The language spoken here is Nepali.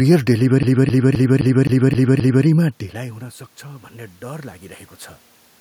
कुरियर डेलिभरीमा ढिलाइ हुन सक्छ भन्ने डर लागिरहेको छ,